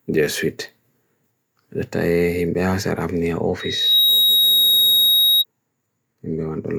just sweet. nda tha ae himbehaasar apneha office, ae office ae me loa wa. Himbewan to